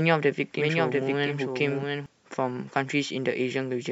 many of the victims were women who came from countries in the Asian region